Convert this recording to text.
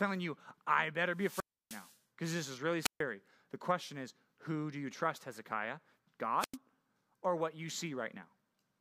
telling you, I better because this is really scary. The question is, who do you trust, Hezekiah? God or what you see right now?